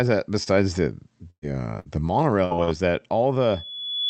that, besides the the uh, the monorail, was that all the